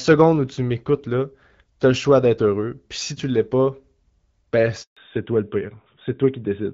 seconde où tu m'écoutes, là, t'as le choix d'être heureux. Puis si tu l'es pas, ben, c'est toi le pire. C'est toi qui décides.